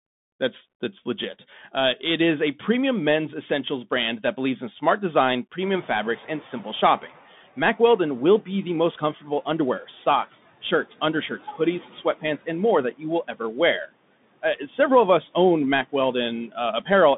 That's that's legit. Uh, it is a premium men's essentials brand that believes in smart design, premium fabrics, and simple shopping. Mack Weldon will be the most comfortable underwear, socks, shirts, undershirts, hoodies, sweatpants, and more that you will ever wear. Uh, several of us own Mack Weldon uh, apparel,